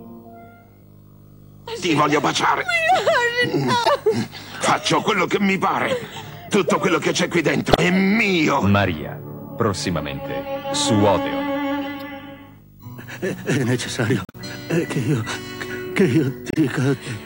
Ti voglio baciare. Faccio quello che mi pare. Tutto quello che c'è qui dentro è mio. Maria, prossimamente su Odeon. È necessario che io, che io ti dica